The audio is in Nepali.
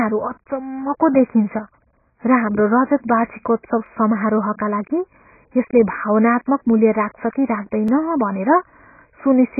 अचम्मको देखिन्छ र हाम्रो रजत वार्षिकोत्सव समारोहका लागि यसले भावनात्मक मूल्य राख्छ कि राख्दैन भनेर सुनिश्चित